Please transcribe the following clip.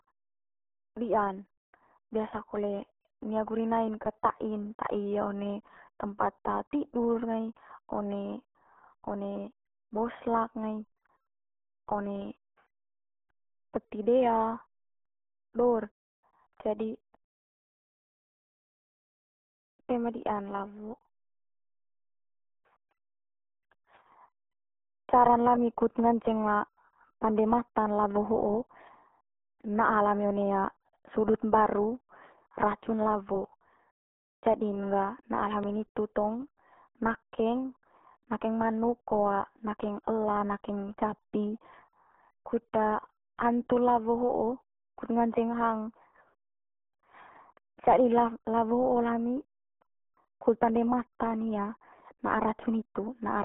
di'an biasa kole nia guri nai'n kat tai'n, tai one tempat tidur ngai, one one boslak ngai, one peti dea, do'r, jadi toe ma di'an lawo. Cara lami kut nganceng pande mata'n lawo ho'o na'a lami one sudut mbaru racun lawo. Jadi'n gah na'a le hami nitu tong nakeng, nakeng manuk ko nakeng ela, nakeng japi, kut antul lawo ho'o kut nganceng hang. Jadilah lawo ho'o le hami kut pande mata'n hia na'a racun hitu na'a